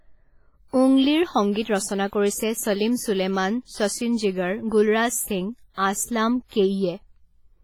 উংগলীৰ সংগীত ৰচনা কৰিছে ছলিম ছুলেমান শচীন জিগৰ গুলৰাজ সিং আছলাম কেয়ীয়ে।